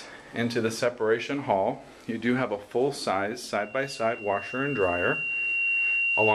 into the separation hall, you do have a full-size side-by-side washer and dryer, along